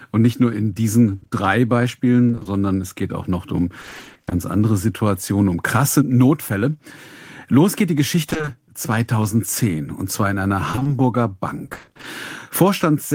Und nicht nur in diesen drei Beispielen, sondern es geht auch noch um ganz andere Situationen, um krasse Notfälle. Los geht die Geschichte 2010 und zwar in einer Hamburger Bank. Vorstandssekretärin